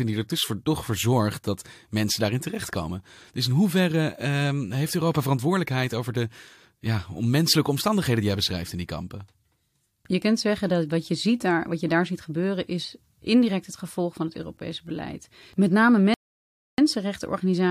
en die er dus voor, toch voor zorgt dat mensen daarin terechtkomen. Dus in hoeverre ehm, heeft Europa verantwoordelijkheid over de ja, onmenselijke omstandigheden die hij beschrijft in die kampen? Je kunt zeggen dat wat je, ziet daar, wat je daar ziet gebeuren is indirect het gevolg van het Europese beleid. Met name mensenrechtenorganisaties